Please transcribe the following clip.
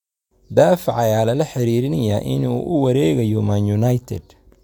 Daafaca ayaa lala xiriirinayay inuu u wareegayo Man United.